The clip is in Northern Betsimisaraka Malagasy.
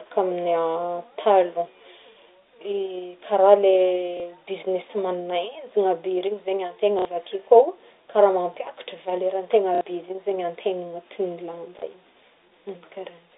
miaraka amy talons karaha le businesswoman henjagna be regny zagny antegna avy ake kô karaha mampiakatry valeurantegna be zegny antegna agnatin'ny lamba iny, magnagno karaha